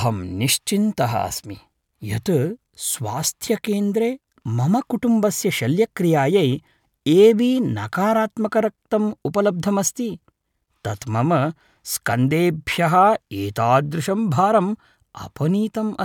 अहं निश्चिन्तः अस्मि यत् स्वास्थ्यकेन्द्रे मम कुटुम्बस्य शल्यक्रियायै ए.बी नकारात्मक रक्तं उपलब्धम् अस्ति। तत् मम स्कन्धेभ्यः एतादृशं भारम् अपनीतम्